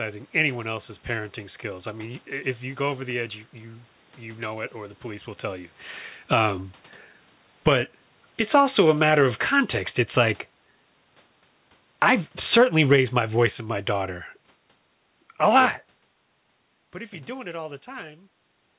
criticizing anyone else's parenting skills i mean if you go over the edge you you, you know it or the police will tell you um, but it's also a matter of context it's like i've certainly raised my voice in my daughter a lot but if you're mm-hmm. doing it all the time